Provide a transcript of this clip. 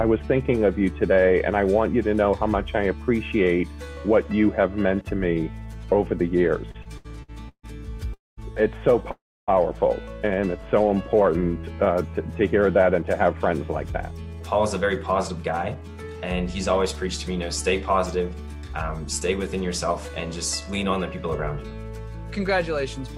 I was thinking of you today, and I want you to know how much I appreciate what you have meant to me over the years it's so powerful and it's so important uh, to, to hear that and to have friends like that. Paul is a very positive guy, and he's always preached to me, you know, stay positive, um, stay within yourself, and just lean on the people around you. Congratulations,